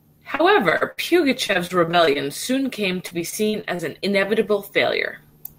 However, Pugachev's Rebellion soon came to be seen as an inevitable failure.